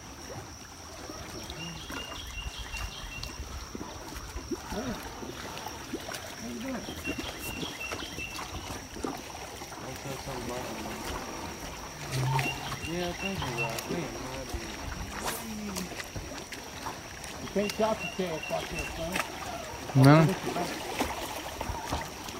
man. No.